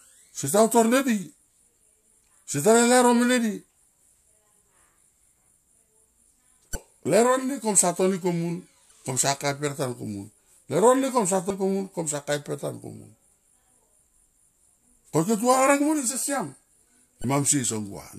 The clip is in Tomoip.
seta utor nde di seta na leuro mene di leuro, leuro ni kosa toni komun, komsa ka e par tari komun leuro ni kosa toni komun, komsa ka e per tari komun ko e ke tu va rarek modi so siam nemam sie song gua